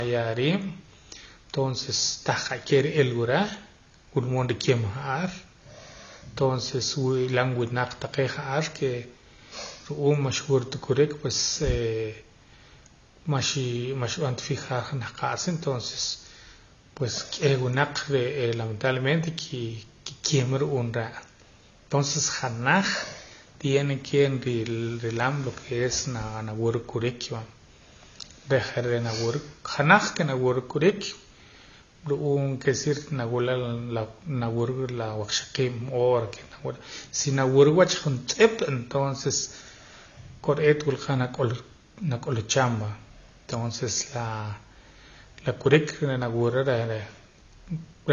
desmayaar riim tonces tahqa'keh nri'ilwa reh wila mood nrikima ja'ar tonces wi'lam winaq taqee' ja'ar ke ru'uum man xwura ta kurik pues eh maxii man xib'an ta fijar janaj qa'sa entonces pues k'eh winaq re'ee lamentablemente ki'kima ru'uum re' tonses janaj tiene ke rii rilam lo ke es na naa wura kurik va reh ja're' nawura janaj ke nawura kurik ru'uum quiere decir na wula na wura la waqxaqiib' hora ke nawura si nawura wach juntz'ip entonces kore'eet wula qa' nak'ulucham va tonces la la kurik naa nawura reh reh